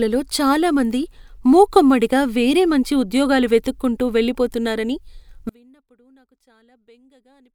చాలా మంది మూకుమ్మడిగా వేరే మంచి ఉద్యోగాలు వెతుక్కుంటూ వెళ్లిపోతున్నారని